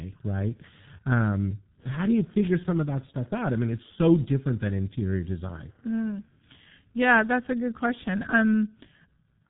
right? Um, how do you figure some of that stuff out? I mean, it's so different than interior design. Mm. Yeah, that's a good question. Um,